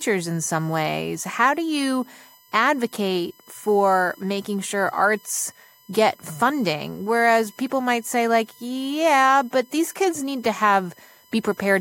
in some ways, how do you advocate for making sure arts? get funding whereas people might say like yeah but these kids need to have be prepared